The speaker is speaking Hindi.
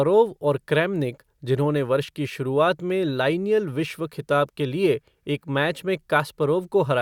कास्पारोव और क्रैमनिक, जिन्होंने वर्ष की शुरुआत में लाइनियल विश्व खिताब के लिए एक मैच में कास्परोव को